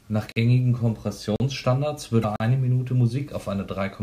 Nach gängigen Kompressionsstandards würde etwa eine Minute Musik auf eine drei Komma